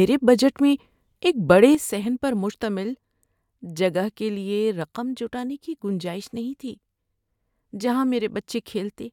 میرے بجٹ میں ایک بڑے صحن پر مشتمل جگہ کے لیے رقم جٹانے کی گنجائش نہیں تھی جہاں میرے بچے کھیلتے